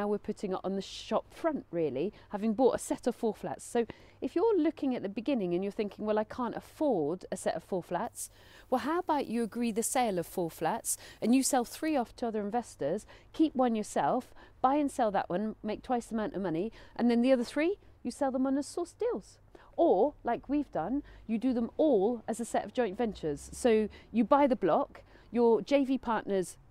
we're putting it on the shop front, really, having bought a set of four flats. So if you're looking at the beginning and you're thinking, well, I can't afford a set of four flats, well, how about you agree the sale of four flats and you sell three off to other investors, keep one yourself, buy and sell that one, make twice the amount of money, and then the other three, you sell them on as source deals. Or, like we've done, you do them all as a set of joint ventures. So you buy the block your JV partners